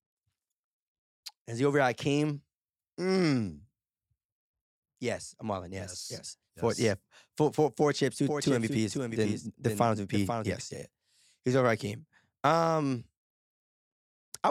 Is he over Hakeem? Mmm. Yes, I'm all in. Yes, yes. yes. Four, yes. yeah, four, four, four chips, two, two MVPs, then the finals MVP. Yes, yeah. He's over Hakeem. Um, I,